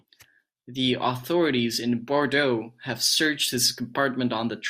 The authorities in Bordeaux have searched his compartment on the